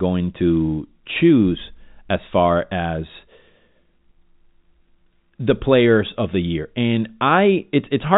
going to choose as far as the players of the year. And I it's it's hard